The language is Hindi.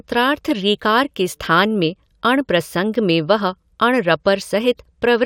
सूत्रार्थ ऋकार के स्थान में अण् प्रसङ्ग में वह अण् रपर सहित प्रवृत्त